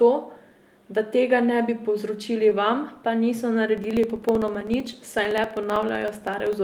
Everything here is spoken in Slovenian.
to, da tega ne bi povzročili vam, pa niso naredili popolnoma nič, saj le ponavljajo stare